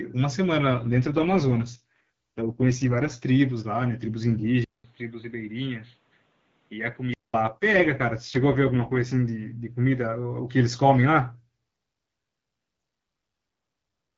uma semana dentro do Amazonas. Então eu conheci várias tribos lá, né? Tribos indígenas, tribos ribeirinhas. E a comida lá pega, cara. Você chegou a ver alguma coisa assim de, de comida, o, o que eles comem lá?